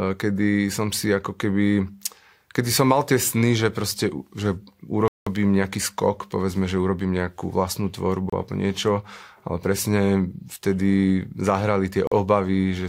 kedy som si ako keby kedy som mal tie sny, že proste, že urobím nejaký skok, povedzme, že urobím nejakú vlastnú tvorbu alebo niečo, ale presne vtedy zahrali tie obavy, že